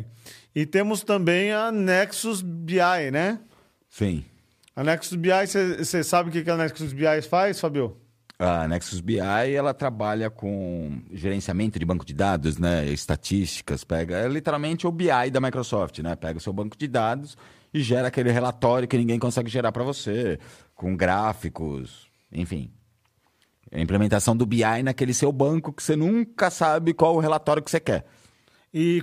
E temos também a Nexus BI, né? Sim. A Nexus BI, você sabe o que a Nexus BI faz, Fabio? A Nexus BI, ela trabalha com gerenciamento de banco de dados, né? Estatísticas, pega... É literalmente o BI da Microsoft, né? Pega o seu banco de dados e gera aquele relatório que ninguém consegue gerar para você, com gráficos, enfim, a implementação do BI naquele seu banco que você nunca sabe qual o relatório que você quer. E